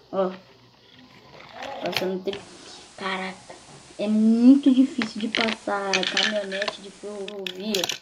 Ó. Passando trilho. Caraca, é muito difícil de passar caminhonete de ferrovia.